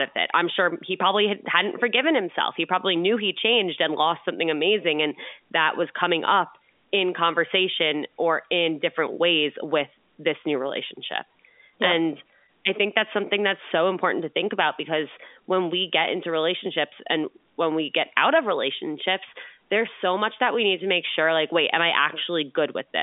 of it. I'm sure he probably had, hadn't forgiven himself. He probably knew he changed and lost something amazing and that was coming up in conversation or in different ways with this new relationship. And I think that's something that's so important to think about because when we get into relationships and when we get out of relationships, there's so much that we need to make sure like, wait, am I actually good with